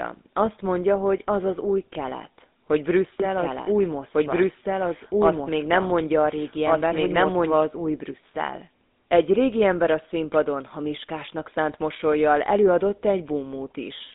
Azt mondja, hogy az az új kelet, hogy Brüsszel az új Moszkva. Azt még nem mondja a régi ember, hogy Moszkva az új Brüsszel. Egy régi ember a színpadon hamiskásnak szánt mosolyjal előadott egy búmút is.